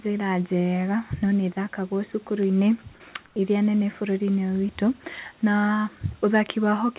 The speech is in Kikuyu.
njĩra njega, no nĩ ĩthakagwo cukuru-inĩ iria nene bũrũri-inĩ ũyũ witũ, na ũthaki wa hockey